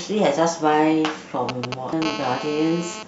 mostly I just buy from Watson Guardians